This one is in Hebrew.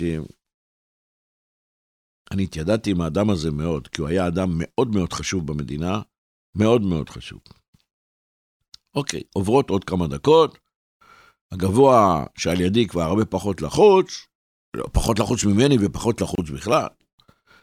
אני התיידדתי עם האדם הזה מאוד, כי הוא היה אדם מאוד מאוד חשוב במדינה, מאוד מאוד חשוב. אוקיי, עוברות עוד כמה דקות, הגבוה שעל ידי כבר הרבה פחות לחוץ, לא, פחות לחוץ ממני ופחות לחוץ בכלל.